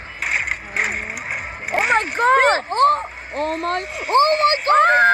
my god! Oh, oh my! Oh my god!